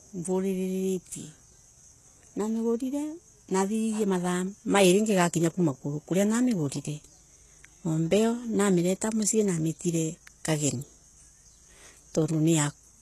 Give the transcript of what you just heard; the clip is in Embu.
namigurire nathiririe mathaa ngigakinya kuma kuria namigurire, ngombe iyonamereta mucii nametire kageni tondo ni ya